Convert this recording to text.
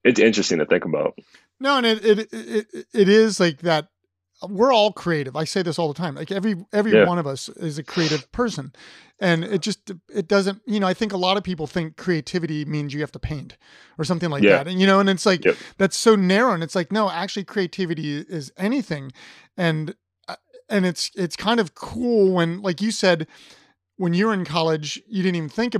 it's interesting to think about. No, and it it it, it is like that. We're all creative. I say this all the time. Like every every yeah. one of us is a creative person, and it just it doesn't. You know, I think a lot of people think creativity means you have to paint or something like yeah. that. And you know, and it's like yep. that's so narrow. And it's like no, actually, creativity is anything, and and it's it's kind of cool when like you said when you were in college you didn't even think